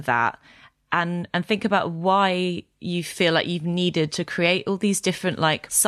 that and and think about why you feel like you've needed to create all these different like